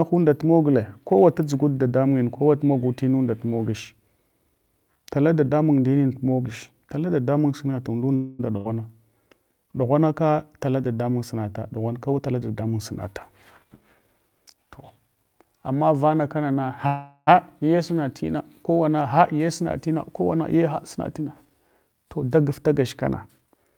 Inahunda tumogule kowa tadʒugut dadamunyin, kowa tu magu timunda tumogch. Tala dadamun indini tumogch, tala dadamun suna tun ndunda ɗughana, ɗughananka tala dadamun sunata. ɗughan kawo tala dadamun sunata. To amma vana kana na gha yesuna tina, kowana gha yesuna tina, kowana gha yesuna tina. To dagaftagach kana